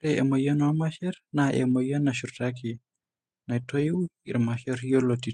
Ore emuoyian oormasher naa emuoyian nashurtaki naitoiu irmasher yioloti